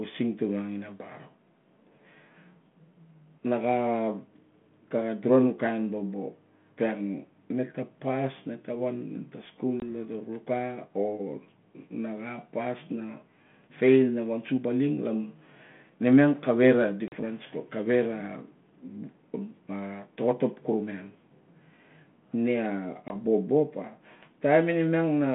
oxising ta mangin a barok. Nagat a duran na kain bobo opiang. Ne ta pas ne ta wan ne ta skul loloba o naxa pas na fail, na wasu baling ne miang kawei ra difference kawei ra toxotop kuremiang. Ene bobo opa, taim une miang